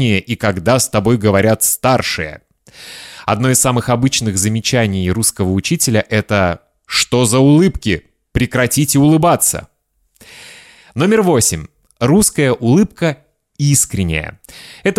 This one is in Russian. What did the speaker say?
и когда с тобой говорят старшие». Одно из самых обычных замечаний русского учителя это «Что за улыбки? Прекратите улыбаться!» Номер восемь. Русская улыбка искренняя. Это